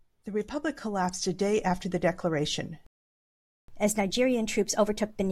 The republic collapsed a day after the declaration as Nigerian troops overtook Benin